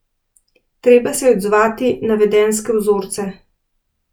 Treba se je odzvati na vedenjske vzorce.